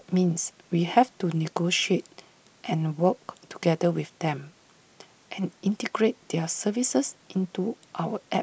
means we have to negotiate and work together with them and integrate their services into our app